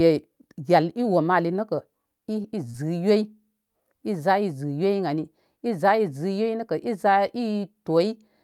pe yal i womə ali nəkə i zə yəyi i za i zə yəy ən ani i za i zəy yəy nə l za i toy